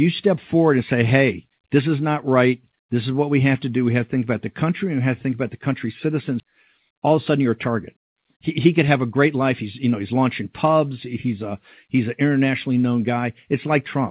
you step forward and say, Hey, this is not right. This is what we have to do. We have to think about the country and we have to think about the country's citizens All of a sudden you're a target. He, he could have a great life. He's, you know, he's launching pubs. He's a, he's an internationally known guy. It's like Trump.